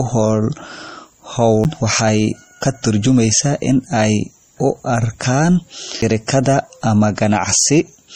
hoolgalan waxay katarjumeesah in ay u arkan sheraga amah ganacsi